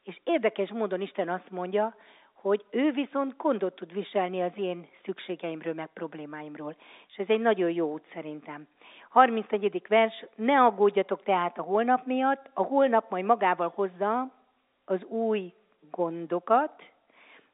És érdekes módon Isten azt mondja, hogy ő viszont gondot tud viselni az én szükségeimről, meg problémáimról. És ez egy nagyon jó út szerintem. 31. vers, ne aggódjatok tehát a holnap miatt, a holnap majd magával hozza az új gondokat,